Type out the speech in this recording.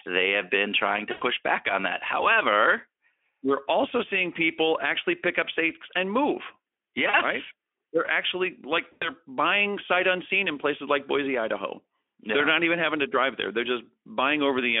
they have been trying to push back on that. However, we're also seeing people actually pick up stakes and move. Yes. Right? They're actually like buying sight unseen in places like Boise, Idaho. Yeah. They're not even having to drive there. They're just buying over the